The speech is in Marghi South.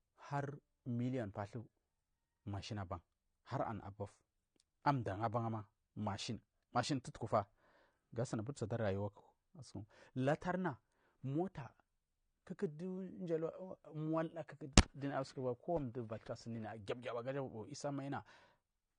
milliyan pathuagasu mashin aban har an above mashin, mashin tutuku fa du tsadar rayuwaku gasuku latarina mota kukudu mulda kuku duya gibu gibu kowa bathuka sunya dunaya ivur mbubu isa maina